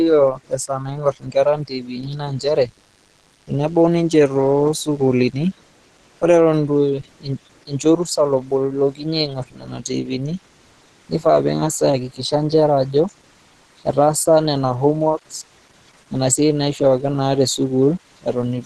esaa naingor inkera tifini naa nchere tenebau ninche too sukulini ore Eton incho orusa lobolokinye aingor Nena tifiini ,nifaa pingas ayakikisha nchere Ajo etaasa nena homeworks Nena siatin naishooki naa te sukuul eton itu